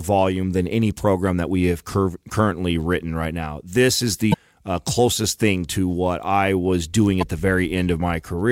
volume than any program that we have cur- currently written right now. This is the uh, closest thing to what I was doing at the very end of my career.